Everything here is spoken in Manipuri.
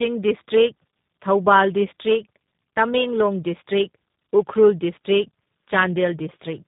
District, Thoubal district, Tamenglong district, Ukhrul district, Chandel district.